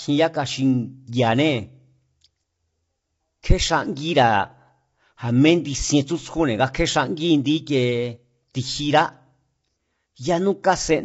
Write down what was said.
tjin yáka xingi̱a̱née̱, kjexangíra̱, a̱me nchisien tsjú tsjúne̱ kjíxangi indi íkiee ti̱jíra̱ tanú kasendá